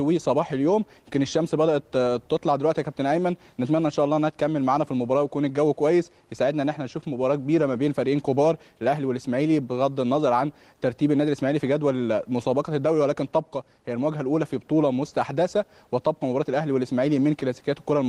وصباح اليوم يمكن الشمس بدات تطلع دلوقتي يا كابتن ايمن نتمنى ان شاء الله انها تكمل معانا في المباراه ويكون الجو كويس يساعدنا ان احنا نشوف مباراه كبيره ما بين فريقين كبار الاهلي والاسماعيلي بغض النظر عن ترتيب النادي الاسماعيلي في جدول مسابقه الدوري ولكن تبقى هي المواجهه الاولى في بطوله مستحدثه وتبقى مباراه الاهلي والاسماعيلي من كلاسيكيات الكره